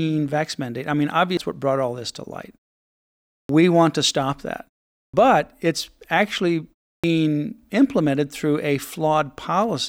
vax mandate. I mean, obviously, that's what brought all this to light. We want to stop that. But it's actually being implemented through a flawed policy